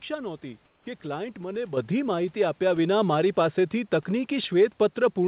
નહોતી કે ક્લાયન્ટ મને બધી માહિતી આપ્યા વિના મારી પાસેથી તકનીકી શ્વેતપત્ર